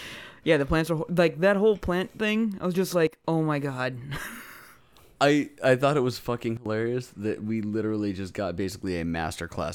Yeah, the plants are like that whole plant thing. I was just like, oh my god. I I thought it was fucking hilarious that we literally just got basically a master class